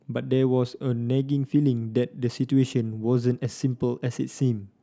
but there was a nagging feeling that the situation wasn't as simple as it seemed